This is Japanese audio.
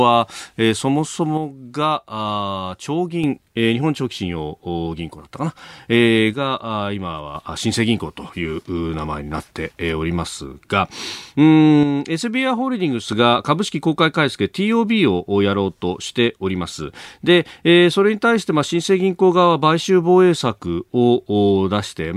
は、えー、そもそもがあ長銀えー、日本長期信用銀行だったかな、えー、が今は新生銀行という名前になっておりますがうん SBI ホールディングスが株式公開買い付け TOB をやろうとしておりますで、えー、それに対してまあ新生銀行側は買収防衛策を出して、